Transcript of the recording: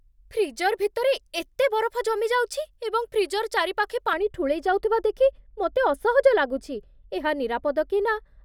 freezer ଭିତରେ ଏତେ ବରଫ ଜମିଯାଉଛି, ଏବଂ ଫ୍ରିଜର ଚାରିପାଖେ ପାଣି ଠୁଳେଇଯାଉଥିବା ଦେଖି ମୋତେ ଅସହଜ ଲାଗୁଛି, ଏହା ନିରାପଦ କି ନା,